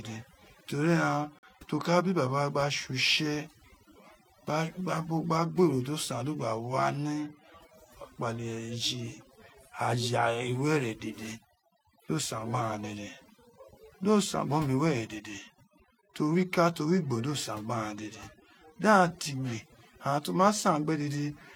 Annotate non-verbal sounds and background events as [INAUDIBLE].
dede teri aghan to ka bi babq gba tse utse gbo bo gba gbero do san do san do gba wa ni ekpale [HESITATION] aja iwere dede do olo san gbe aghan dede do san gbe oma iwere dede to wika to wi gbo do san gbe aghan daghan ti gbi aghana to ma san gbe dede